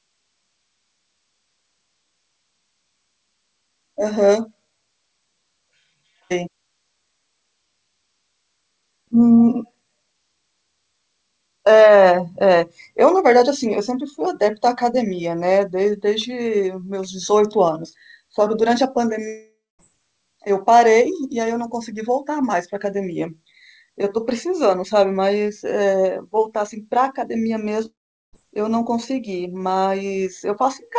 Aham. sei. Hum, é, é. Eu, na verdade, assim, eu sempre fui adepta à academia, né? Desde, desde meus 18 anos. Só que durante a pandemia eu parei e aí eu não consegui voltar mais para academia. Eu tô precisando, sabe? Mas é, voltar assim pra academia mesmo, eu não consegui. Mas eu faço em